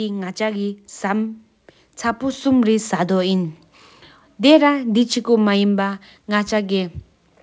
ཨོ་དེ་ར་དིན་ཐ་ཆི་ན་ཡ་ང་ཆ་གི་སམ་ཆ་པོའི་སུམ་ས་བྱིད་ཐུལ་ལགས་ཐམ་ཚེ་དོམ་དི་ང་ཆ་ཡིན་ཐ་ཆི་ན་གུ་ཨོ་འདེ་ཤ་ས་སོག་ཡིན།